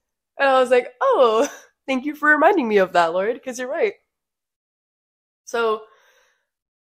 And I was like, Oh, thank you for reminding me of that, Lord, because you're right. So